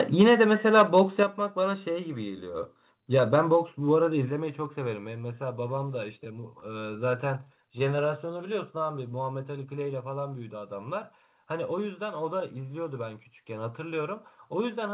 yine de mesela boks yapmak bana şey gibi geliyor. Ya ben boks bu arada izlemeyi çok severim. Benim mesela babam da işte mu- e, zaten jenerasyonu biliyorsun abi Muhammed Ali Clay ile falan büyüdü adamlar. Hani o yüzden o da izliyordu ben küçükken hatırlıyorum. O yüzden